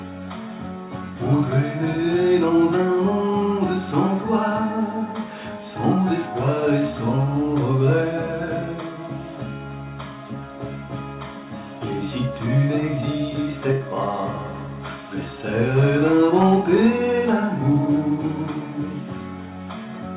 pas, j'essaierai d'inventer l'amour.